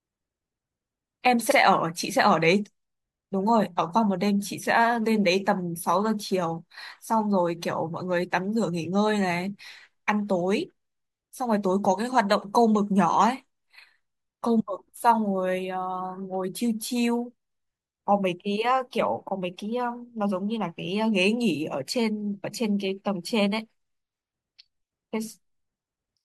em sẽ ở chị sẽ ở đấy Đúng rồi, ở qua một đêm chị sẽ lên đấy tầm sáu giờ chiều Xong rồi kiểu mọi người tắm rửa nghỉ ngơi này Ăn tối Xong rồi tối có cái hoạt động câu mực nhỏ ấy Câu mực xong rồi ờ, ngồi chiêu chiêu Có mấy cái ờ, kiểu có mấy cái ờ, nó giống như là cái ờ, ghế nghỉ ở trên ở trên cái tầng trên ấy Thế s-